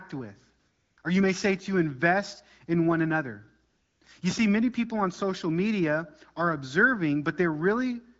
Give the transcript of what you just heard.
with, or you may say to invest in one another. You see, many people on social media are observing, but they really,